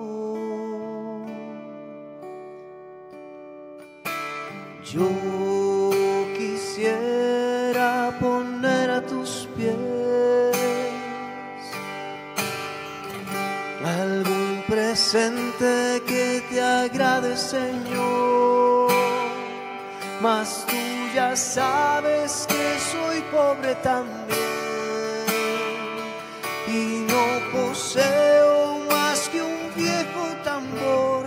Señor. Mas tú ya sabes que soy pobre también y no poseo más que un viejo tambor.